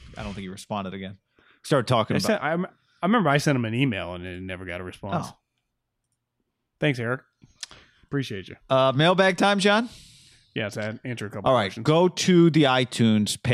I don't think he responded again. Started talking I, about. sent- I am I remember I sent him an email and it never got a response. Oh. Thanks, Eric. Appreciate you. Uh, mailbag time, John. Yeah, to answer a couple. All right, questions. go to the iTunes